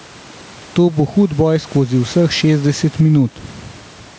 To bo hud boj skozi vseh šestdeset minut.